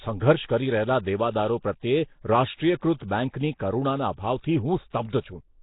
સંઘર્ષ કરી રહેલા દેવાદારો પ્રત્યે રાષ્ટ્રીયકૃત બેંકની કરુણાના અભાવથી હું સ્તબ્ધ છું.